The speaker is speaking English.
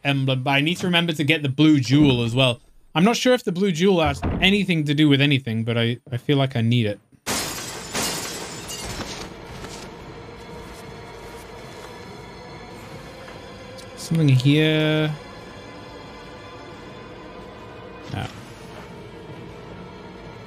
emblem, but I need to remember to get the blue jewel as well. I'm not sure if the blue jewel has anything to do with anything, but I, I feel like I need it. Something here.